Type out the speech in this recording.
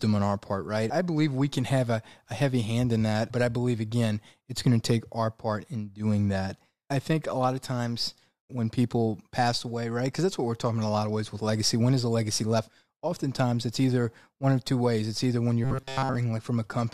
on our part, right? I believe we can have a, a heavy hand in that, but I believe, again, it's going to take our part in doing that. I think a lot of times when people pass away, right? Because that's what we're talking in a lot of ways with legacy. When is the legacy left? Oftentimes, it's either one of two ways. It's either when you're retiring, like from a company